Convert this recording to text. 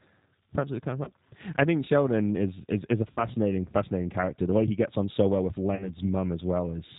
perhaps it's kind of fun. I think Sheldon is, is is a fascinating fascinating character. The way he gets on so well with Leonard's mum as well is